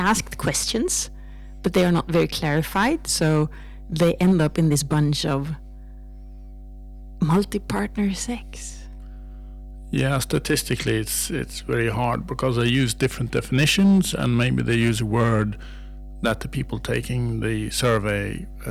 asked questions, but they are not very clarified. So they end up in this bunch of multi partner sex. Yeah, statistically, it's it's very hard because they use different definitions, and maybe they use a word that the people taking the survey